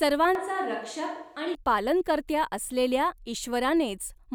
सर्वांचा रक्षक आणि पालनकर्त्या असलेल्या ईश्वरानेच